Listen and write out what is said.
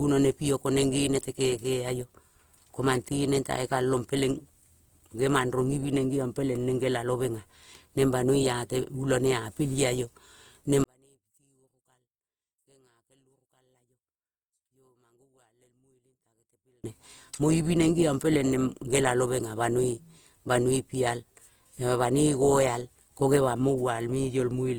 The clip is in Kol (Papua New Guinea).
gunone pi io ko ngene te keke o io. Ke mang ta neng tange kalong peleng ngemang rong. bi neng peleng neng nge lalo meng ea. Neng banoi a ulane a teu a io. Neng banoi piti urukal genge kel unikal a io. Io mang ngoal el mueleng tange te pelni. Mo ibi neng geong peleng neng ngelalo meng ea banoi pial banoi ngoal mo ngemang moal me yo el maeleng